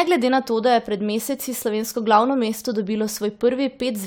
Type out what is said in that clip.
glede na to, da je pred meseci slovensko glavno mesto dobilo svoj prvi